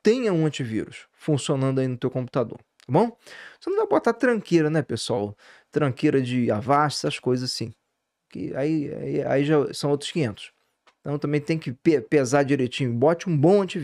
tenha um antivírus funcionando aí no teu computador, tá bom? Você não vai botar tranqueira, né, pessoal? Tranqueira de Avast, essas coisas assim. Que aí, aí, aí já são outros 500. Então também tem que pe pesar direitinho. Bote um bom